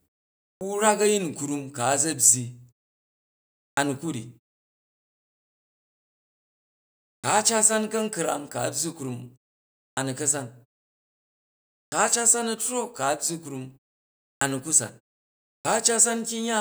wrak ayim krum, ku a za byyo a nu ku ryyi, ku a cat san kankrang, ku a byyi, krum a nu ka san, ku a cati san atro ku a byyi, krum a nu ku san, ku a cat sam kyung ya